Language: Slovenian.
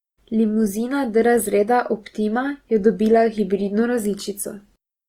Limuzina D razreda optima je dobila hibridno različico.